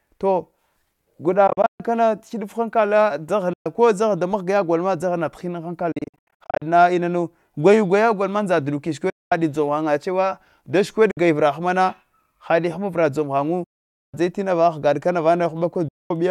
to gwada vana kana him ko anhankal dzaghana ko dzaghana damghga yagol dzaghanat hinan hankdi handna inanu gu laya gway gol ma ndza duduki shiwe hadi dzom ghannya da chewa da shukwed gai vrahamana hadi vra hamana dozom t ghanwu dzadzai tina vaghggad kabiwa